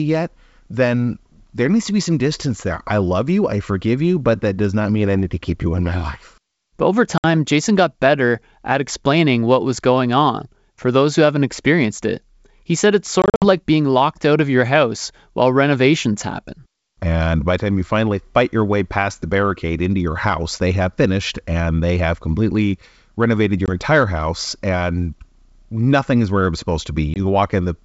yet, then there needs to be some distance there. I love you, I forgive you, but that does not mean I need to keep you in my life. But over time, Jason got better at explaining what was going on for those who haven't experienced it. He said it's sort of like being locked out of your house while renovations happen. And by the time you finally fight your way past the barricade into your house, they have finished and they have completely renovated your entire house and nothing is where it was supposed to be. You walk in the